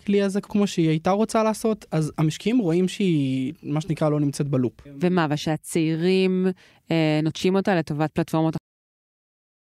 הזה כמו שהיא הייתה רוצה לעשות, אז המשקיעים רואים שהיא, מה שנקרא, לא נמצאת בלופ. ומה, ושהצעירים אה, נוטשים אותה לטובת פלטפורמות